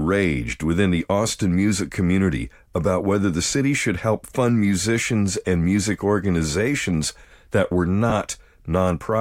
raged within the Austin music community about whether the city should help fund musicians and music organizations that were not nonprofit.